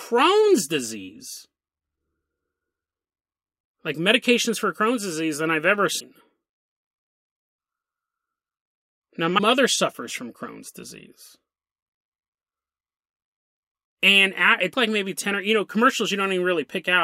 Crohn's disease. Like medications for Crohn's disease than I've ever seen. Now, my mother suffers from Crohn's disease. And it like maybe 10 or, you know, commercials you don't even really pick out